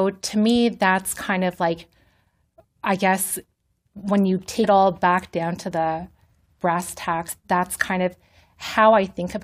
to me that's kind of like i guess when you take it all back down to the brass tacks that's kind of how i think about